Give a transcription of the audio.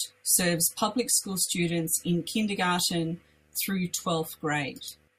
serves public school students in kindergarten through twelfth grade.